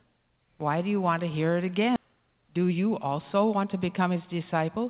Why do you want to hear it again? Do you also want to become his disciples?